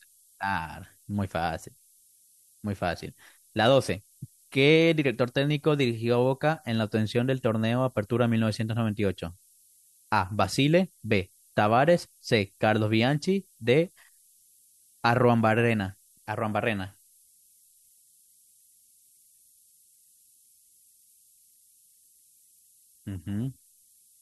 Ah, muy fácil, muy fácil. La doce. ¿Qué director técnico dirigió a Boca en la obtención del torneo Apertura 1998? A. Basile. B. Tavares. C. Carlos Bianchi. D. Arruabarrena. Arruabarrena. Ujú.